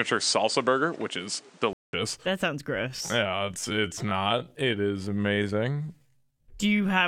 salsa burger, which is delicious. That sounds gross. Yeah, it's it's not. It is amazing. Do you have